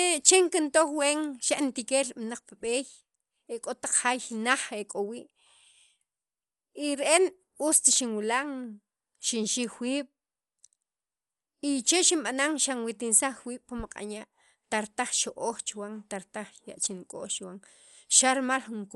chen kitow wen xa nitikel inb'anaq pi b'eey e k'o taq jaay naj ek'o wii' y re'en ust xinwilan xinxij wiib' y che xinb'anan xinawitinsaj wiib' pi maq'anya' tartaj xo'oj chuwan tartaj yachink'o'x chuwan xa' rimal jun